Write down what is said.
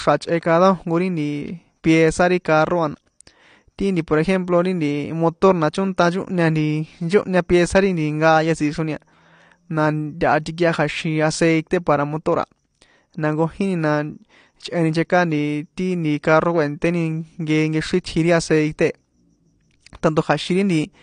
xra̱ chꞌe cada nkojko ri pieza ri carro a ti nti por ejemplo ri nti motor na chónta nchóhña nti nchóhña pieza ri nti nkaya tsixroni a na ntaha tikia kja̱xin aceite para motor a na nkojíni na chꞌeni checar ti nti carro kuènténi nkexrín itji ri aceite e tanto kja̱xin ri nti